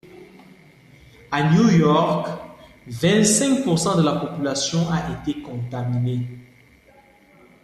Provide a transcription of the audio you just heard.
À New-York, vingt-cinq pour-cent de la population a été contaminée.